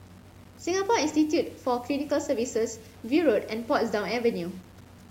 Singapore Institute for Clinical Sciences View Road and Portsdown Avenue